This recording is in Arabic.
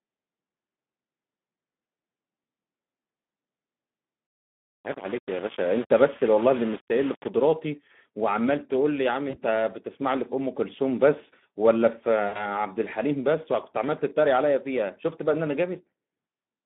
عيب عليك يا باشا انت بس اللي والله اللي مستقل بقدراتي وعمال تقول لي يا عم انت بتسمع لي في ام كلثوم بس ولا في آه، عبد الحليم بس وكنت عمال تتريق عليا فيها شفت بقى ان انا جامد